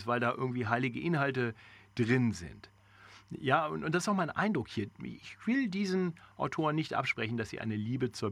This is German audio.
weil da irgendwie heilige Inhalte drin sind. Ja, und, und das ist auch mein Eindruck hier. Ich will diesen Autoren nicht absprechen, dass sie eine Liebe zur